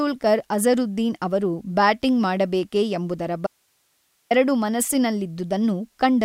ತೆಂಡೂಲ್ಕರ್ ಅಜರುದ್ದೀನ್ ಅವರು ಬ್ಯಾಟಿಂಗ್ ಮಾಡಬೇಕೆ ಎಂಬುದರ ಎರಡು ಮನಸ್ಸಿನಲ್ಲಿದ್ದುದನ್ನು ಕಂಡರು.